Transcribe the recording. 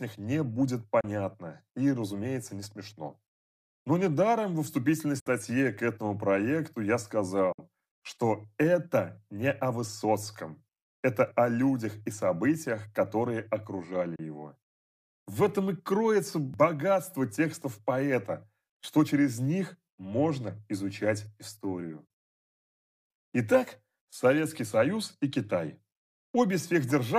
не будет понятно. И, разумеется, не смешно. Но недаром во вступительной статье к этому проекту я сказал – что это не о Высоцком, это о людях и событиях, которые окружали его. В этом и кроется богатство текстов поэта, что через них можно изучать историю. Итак, Советский Союз и Китай. Обе сверхдержавы